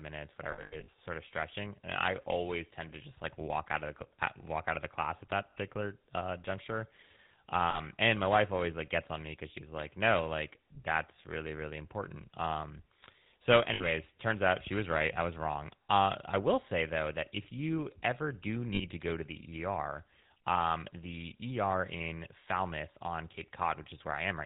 minutes, whatever it is, sort of stretching. And uh, I always tend to just like walk out of the, uh, walk out of the class at that particular uh, juncture. Um, and my wife always like gets on me cause she's like, no, like that's really, really important. Um, so, anyways, turns out she was right. I was wrong. Uh, I will say, though, that if you ever do need to go to the ER, um, the ER in Falmouth on Cape Cod, which is where I am right